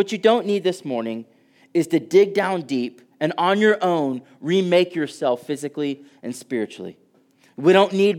what you don't need this morning is to dig down deep and on your own remake yourself physically and spiritually. We don't need